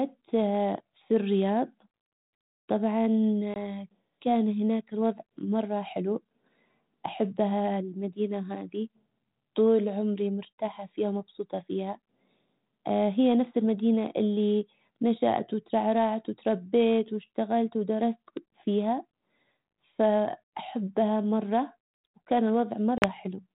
في الرياض. طبعا كان هناك الوضع مرة حلو. احبها المدينة هذي. طول عمري مرتاحة فيها ومبسوطة فيها. هي نفس المدينة اللي نشأت وترعرعت وتربيت واشتغلت ودرست فيها فاحبها مرة وكان الوضع مرة حلو.